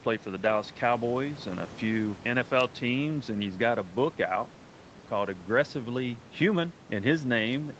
played for the Dallas Cowboys and a few NFL teams, and he's got a book out called Aggressively Human, and his name